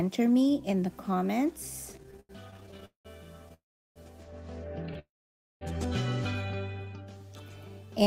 enter me in the comments.